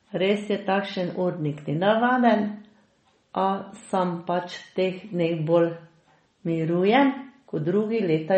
Res je takšen urnik nenavaden, a sam pač v teh dneh bolj mirujem, ko drugi letajo